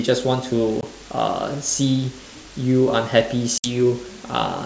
just want to uh see you unhappy see you uh